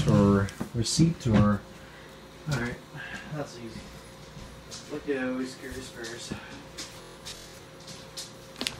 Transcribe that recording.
or receipt or Alright, that's easy. Look at always carry spares.